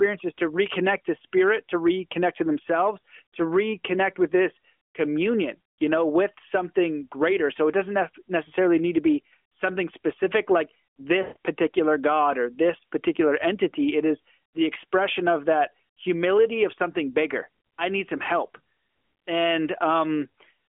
experiences to reconnect to spirit to reconnect to themselves to reconnect with this communion you know with something greater so it doesn't necessarily need to be something specific like this particular god or this particular entity it is the expression of that humility of something bigger i need some help and um